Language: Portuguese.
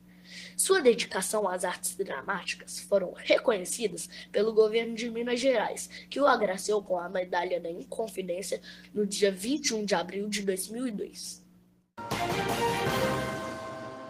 Sua dedicação às artes dramáticas foram reconhecidas pelo governo de Minas Gerais, que o agraciou com a Medalha da Inconfidência no dia 21 de abril de 2002.